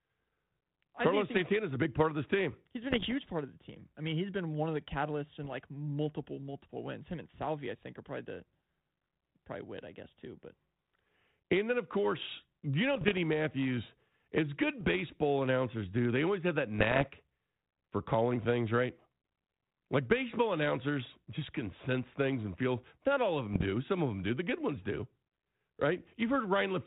I Carlos Santana is a big part of this team. He's been a huge part of the team. I mean, he's been one of the catalysts in like multiple, multiple wins. Him and Salvy, I think, are probably the probably Whit, I guess, too. But and then of course, you know, Denny Matthews, as good baseball announcers do, they always have that knack for calling things right. Like baseball announcers just can sense things and feel. Not all of them do. Some of them do. The good ones do right? You've heard Ryan